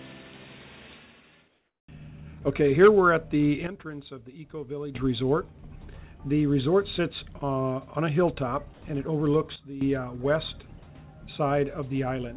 Okay, here we're at the entrance of the Eco Village Resort. The resort sits uh, on a hilltop and it overlooks the uh, west side of the island.